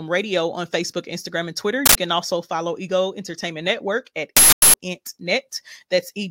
Radio on Facebook, Instagram, and Twitter. You can also follow Ego Entertainment Network at Ego Ent Net. That's E